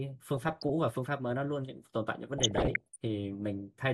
phương pháp cũ và phương pháp mới nó luôn những tồn tại những vấn đề đấy thì mình thay đổi